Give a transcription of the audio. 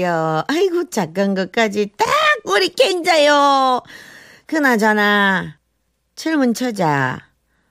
아이고 잠깐 것까지 딱 우리 경자요. 그나저나 질문 처자